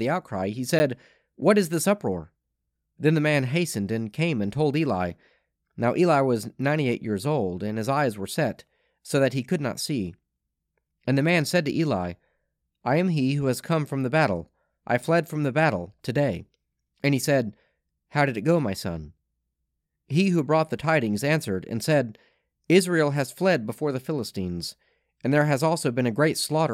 the outcry, he said, What is this uproar? Then the man hastened and came and told Eli. Now Eli was ninety eight years old, and his eyes were set, so that he could not see. And the man said to Eli, I am he who has come from the battle. I fled from the battle today. And he said, How did it go, my son? He who brought the tidings answered and said, Israel has fled before the Philistines, and there has also been a great slaughter